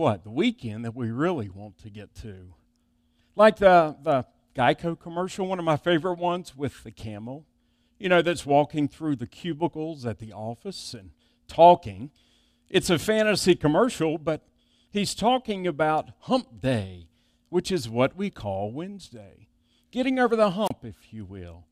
what? The weekend that we really want to get to. Like the, the Geico commercial, one of my favorite ones with the camel, you know, that's walking through the cubicles at the office and talking. It's a fantasy commercial, but he's talking about hump day, which is what we call Wednesday. Getting over the hump, if you will,